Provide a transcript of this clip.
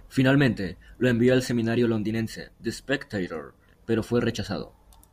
Finalmente, lo envió al semanario londinense "The Spectator", pero fue rechazado.